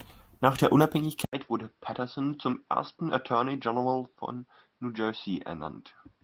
Nach der Unabhängigkeit wurde Paterson zum ersten Attorney General von New Jersey ernannt.